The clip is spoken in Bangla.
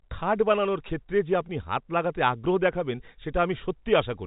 খাট বানানোর ক্ষেত্রে যে আপনি হাত লাগাতে আগ্রহ দেখাবেন সেটা আমি সত্যি আশা